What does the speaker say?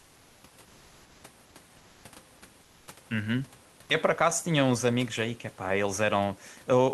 Uhum. Eu, por acaso, tinha uns amigos aí que, pá, eles eram... O,